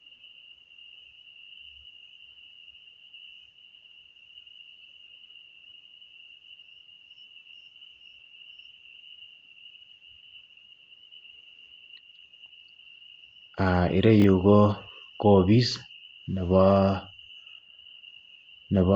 ireyu ko obis nebo